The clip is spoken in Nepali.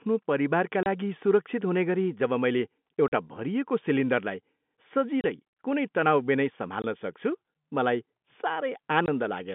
आफ्नो परिवारका लागि सुरक्षित हुने गरी जब मैले एउटा भरिएको सिलिन्डरलाई सजिलै कुनै तनाउबिनै सम्हाल्न सक्छु मलाई सारै आनन्द लागेर